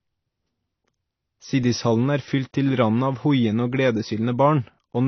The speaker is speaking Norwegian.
Siddishallen er fylt til randen av hoiende og gledeshylende barn, og